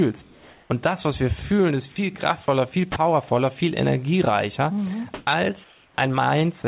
fühlst. Und das, was wir fühlen, ist viel kraftvoller, viel powervoller, viel energiereicher mhm. als ein Mindset,